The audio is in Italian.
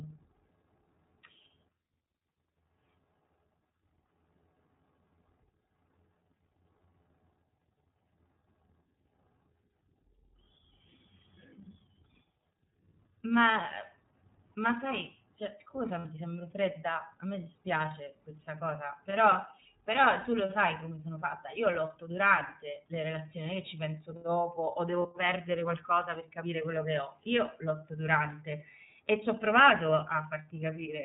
Ma, ma sai, cioè, scusami, ti sembro fredda, a me dispiace questa cosa, però, però tu lo sai come sono fatta. Io lotto durante le relazioni, non è che ci penso dopo o devo perdere qualcosa per capire quello che ho. Io lotto durante e ci ho provato a farti capire